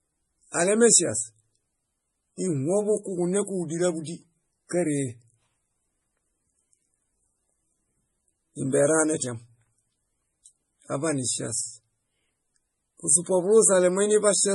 . Alemeŝias, nihũḃũ kuġune kúġudilaḃudi káree nímberanetiam, aḃaniŝias. Busupo bulusale moinibaŝias